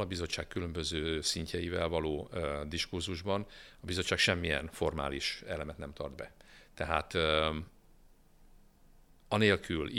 a bizottság különböző szintjeivel való ö, diskurzusban a bizottság semmilyen formális elemet nem tart be. Tehát ö, anélkül